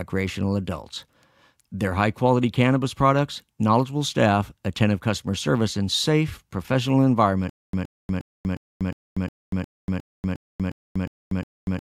recreational adults. Their high quality cannabis products, knowledgeable staff, attentive customer service, and safe professional environment